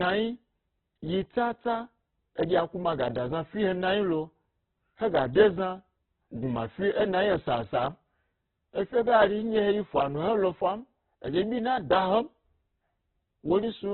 nayi yi tsatsa eɗya kuma da zna fi e he nayi lo, hega de zna gnuma fe e nayi'o sasa n. Efye gari nɗye yi fanu helo fa n aɗye byina da hem wori snu